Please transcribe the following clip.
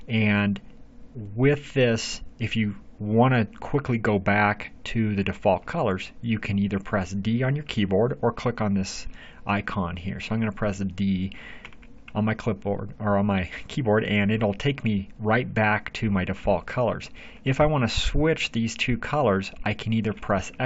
And with this, if you want to quickly go back to the default colors, you can either press D on your keyboard or click on this icon here. So I'm going to press D on my clipboard or on my keyboard and it'll take me right back to my default colors. If I want to switch these two colors, I can either press